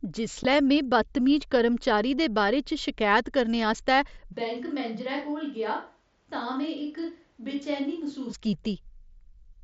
जिसलै में बदतमीज कर्मचारी दे बारे च शकैत करने आस्तै बैंक मैनेजरै कोल गेआ तां में इक बेचैनी मसूस कीती।